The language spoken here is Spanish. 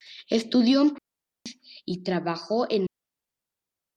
Estudió en París y trabajó en